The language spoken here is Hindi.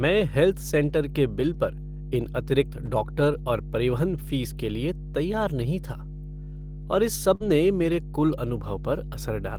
मैं हेल्थ सेंटर के बिल पर इन अतिरिक्त डॉक्टर और परिवहन फ़ीस के लिए तैयार नहीं था, और इस सबने मेरे कुल अनुभव पर असर